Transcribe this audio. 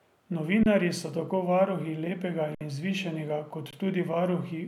Novinarji so tako varuhi lepega in vzvišenega kot tudi varuhi